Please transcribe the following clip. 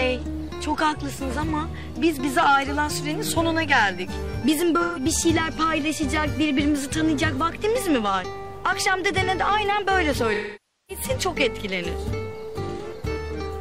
Bey, çok haklısınız ama biz bize ayrılan sürenin sonuna geldik. Bizim böyle bir şeyler paylaşacak, birbirimizi tanıyacak vaktimiz mi var? Akşam dedene de aynen böyle söylerdin. Kesin çok etkilenir.